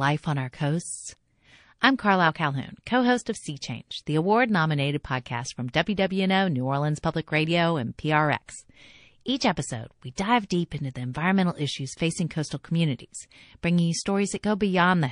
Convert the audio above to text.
life on our coasts? I'm Carlyle Calhoun, co host of Sea Change, the award nominated podcast from WWNO, New Orleans Public Radio, and PRX. Each episode, we dive deep into the environmental issues facing coastal communities, bringing you stories that go beyond the